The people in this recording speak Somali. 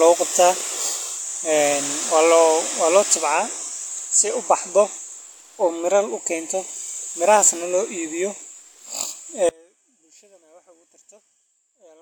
loga qabta waa loo tabcaa si ay u baxdo oo miro u kento yaryar ay u baxdo oo miro